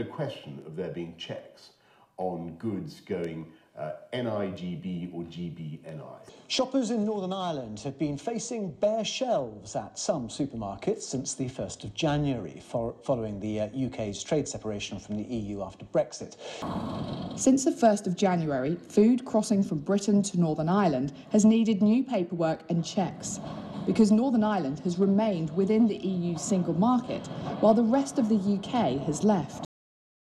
question of there being checks on goods going uh, NIGB or GBNI. Shoppers in Northern Ireland have been facing bare shelves at some supermarkets since the 1st of January, for, following the uh, UK's trade separation from the EU after Brexit. Since the 1st of January, food crossing from Britain to Northern Ireland has needed new paperwork and checks because Northern Ireland has remained within the EU single market while the rest of the UK has left.